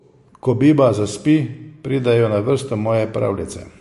Ko Biba zaspi, pridejo na vrsto moje pravljice.